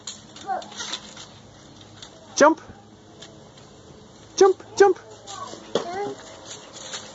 jump. Jump, jump.